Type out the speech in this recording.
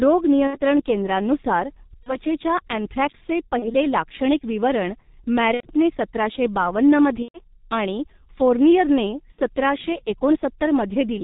रोग नियंत्रण केंद्रांनुसार त्वचेच्या अँथ्रॅक्सचे पहिले लाक्षणिक विवरण मॅरेटने सतराशे बावन्न मध्ये आणि फोर्नियरने सतराशे एकोणसत्तर मध्ये दिले.